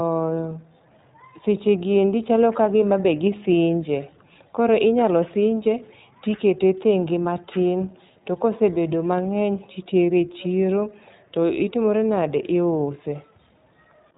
seche giendi chalo ka gima be gisinje. Koro inyalo sinje tikete thenge matin. Tokosebedo mang'eny titere e chilo to otimore nade? Iuse.